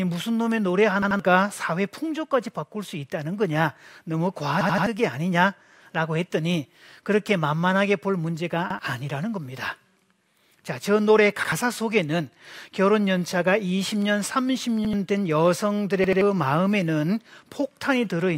무슨 놈의 노래 하나가 사회 풍조까지 바꿀 수 있다는 거냐? 너무 과한 해석이 아니냐? 라고 했더니 그렇게 만만하게 볼 문제가 아니라는 겁니다. 자, 저 노래 가사 속에는 결혼 연차가 20년, 30년 된 여성들의 그 마음에는 폭탄이 들어